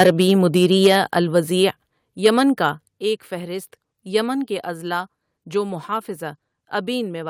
عربی مديرية Al Wadea Yemen کا ایک فہرست یمن کے اضلاع جو محافظہ ابین میں